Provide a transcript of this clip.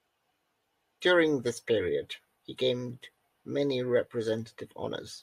During this period, he gained many representative honours.